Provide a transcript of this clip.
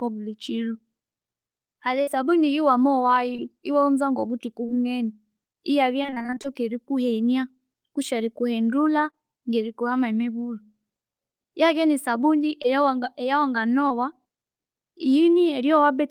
bulikyiro. Hali esabuni eyo wamoghayu iwawunza ngobuthuku bunene iyabya yanganathoka erikuhenia kusi erikuhendulha ngerikwiha mwemiburu. Ihabya nesabuni eyawanginowa iyo niyeryowa betu